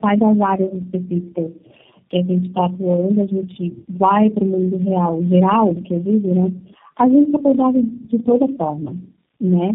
sai das áreas específicas que a gente está atuando, a gente vai para o mundo real, geral, que eu digo, né? A gente é podado de toda forma, né?